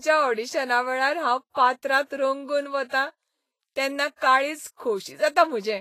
ऑडीशनावेळार हांव पात्रांत रंगून वतां तेन्ना काळीज खोशी जाता म्हजें.